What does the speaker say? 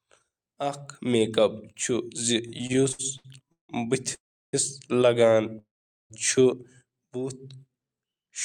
نظر یِنہٕ